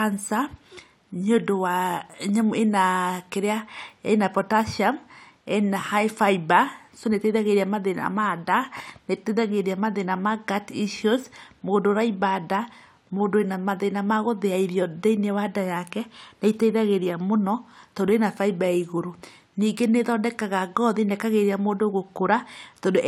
cancer nĩ ũndũ ĩna kĩrĩa Potassium ĩna high fiber, so nĩ ĩteithagĩria mathĩna ma nda nĩ ĩteithagĩria mathĩna ma gut issues, mũndũ ũraimba nda, mũndũ wĩna mathĩna ma gũthĩa irio thĩinĩ wa nda yake, nĩ ĩteithagĩria mũno tondũ ĩna fiber ya igũrũ, ningĩ nĩ thondekaga ngothi na ĩgateithĩrĩria mũndũ kwaga gũkũra, tondũ